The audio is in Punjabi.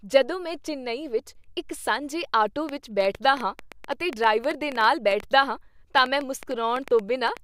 ਜਦੋਂ ਮੈਂ ਚੇਨੱਈ ਵਿੱਚ ਇੱਕ ਸਾਂਝੇ ਆਟੋ ਵਿੱਚ ਬੈਠਦਾ ਹਾਂ ਅਤੇ ਡਰਾਈਵਰ ਦੇ ਨਾਲ ਬੈਠਦਾ ਹਾਂ ਤਾਂ ਮੈਂ ਮੁਸਕਰਾਉਣ ਤੋਂ ਬਿਨਾਂ